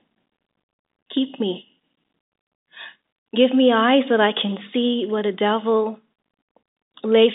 keep me. Give me eyes that I can see what a devil lays